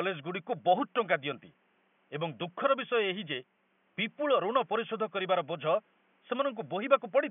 କଲେଜଗୁଡ଼ିକୁ ବହୁତ ଟଙ୍କା ଦିଅନ୍ତି, ଏବଂ ଦୁଃଖର ବିଷୟ ଏହି ଯେ ବିପୁଳ ଋଣ ପରିଶୋଧ କରିବାର ବୋଝ ସେମାନଙ୍କୁ ବୋହିବାକୁ ପଡ଼ିଥାଏ।